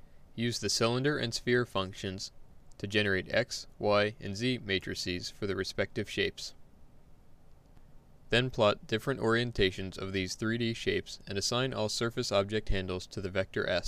Use the cylinder and sphere functions to generate X, Y, and Z matrices for the respective shapes. Then plot different orientations of these 3D shapes and assign all surface object handles to the vector S.